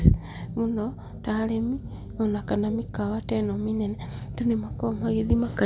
mũno ta arĩmi o na kana mĩkawa ta ĩno mĩnene. Andũ nĩ makoragwo magĩthiĩ makaiga